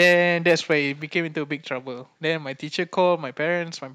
then that's where it became into a big trouble then my teacher call my parents my